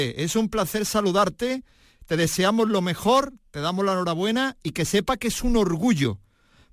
Es un placer saludarte. Te deseamos lo mejor, te damos la enhorabuena y que sepa que es un orgullo